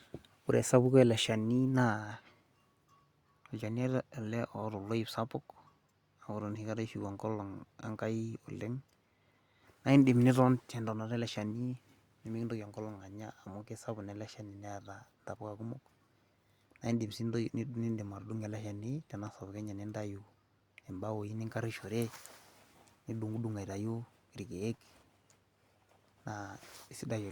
ore esapuko ele shani naa olchani ele oota oloip sapuk naa ore enoshi kata ishiu enkolong' enkai oleng naa idim niton, tentonata eleshani nimikintoki enkolong anya, amu kisapuk naa ele shani neeta ntapuka kumok, naa idim sii nidim atudung'o ele shani, tenasapuko enye nintayu ibaoi ninkarishore. nidung'idung' aitayu irkeek, naa isidai